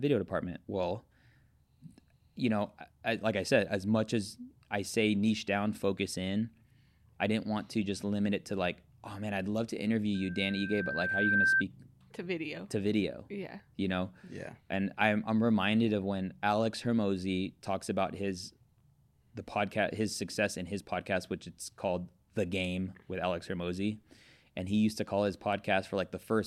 video department? Well, you know, I, like I said, as much as I say niche down, focus in, I didn't want to just limit it to like, oh man, I'd love to interview you, Dan Ige, but like, how are you going to speak to video? To video. Yeah. You know? Yeah. And I'm, I'm reminded of when Alex Hormozi talks about his, the podcast, his success in his podcast, which it's called The Game with Alex Hormozi and he used to call his podcast for like the first